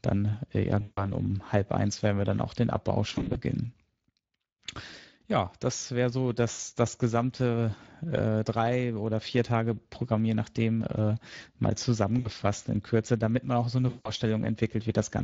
dann äh, irgendwann um halb eins werden wir dann auch den Abbau schon beginnen ja, das wäre so das, das gesamte äh, drei oder vier Tage Programm, je nachdem, äh, mal zusammengefasst in Kürze, damit man auch so eine Vorstellung entwickelt, wie das